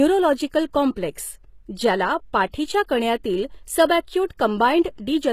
neurological complex ज्याला पाठीच्या कण्यातील सबॲक्यूट कंबाईंड